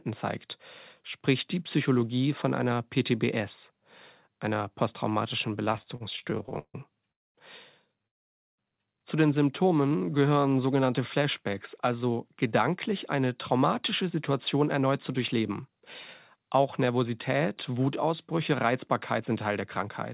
zeigt, spricht die Psychologie von einer PTBS, einer posttraumatischen Belastungsstörung. Zu den Symptomen gehören sogenannte Flashbacks, also gedanklich eine traumatische Situation erneut zu durchleben. Auch Nervosität, Wutausbrüche, Reizbarkeit sind Teil der Krankheit.